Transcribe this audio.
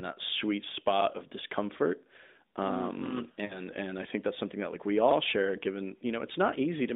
that sweet spot of discomfort. Um, mm-hmm. and and I think that's something that like we all share. Given you know, it's not easy to